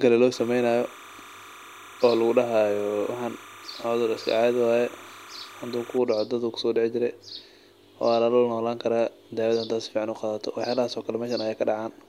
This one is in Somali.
kale lasiiyo xafiiskan